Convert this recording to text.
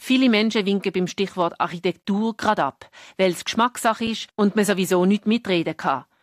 viele Menschen winken beim Stichwort Architektur gerade ab, weil es Geschmackssache ist und man sowieso nicht mitreden kann.